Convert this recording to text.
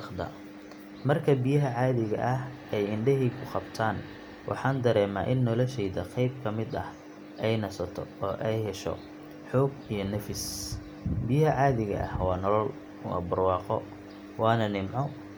wasakhda. Marka biyaha caadiga ah ay indhahaygu qabtaan waxaan dareemaa in noloshayda qayb ka mid ah ay nasato oo ay hesho xoog iyo nafis. Biyaha caadiga ah waa nolol, waa barwaaqo, waana nimco